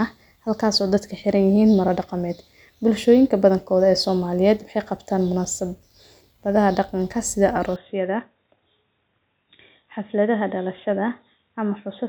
ah halkaas oo dadka xiran yahiin marmo dhaqameed. Bulshooyinka badankooda ee Soomaaliya waxay qabtaan munaasabhadaha dhaqanka sida Aroosiada, xafladaha dhalashada ama xusaaska